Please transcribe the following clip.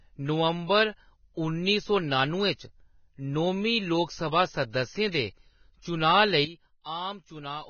नवंबर उन्नी सौ नान्नुएं च, नौमीं लोकसभा सदस्यें दे चुनांऽ लेई आम चुनांऽ